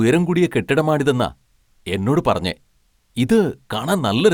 ഉയരം കൂടിയ കെട്ടിടമാണിതെന്നാ എന്നോട് പറഞ്ഞെ. ഇത് കാണാൻ നല്ല